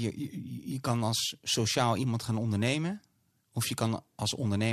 je, je, je kan als sociaal iemand gaan ondernemen. Of je kan als ondernemer